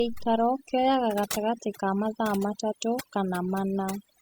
gĩikaro kĩoyaga gatagatĩ ka mathaa matatũ kana mana